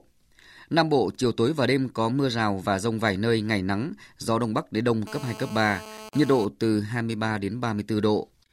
Nam Bộ chiều tối và đêm có mưa rào và rông vài nơi, ngày nắng, gió đông bắc đến đông cấp 2 cấp 3, nhiệt độ từ 23 đến 34 độ.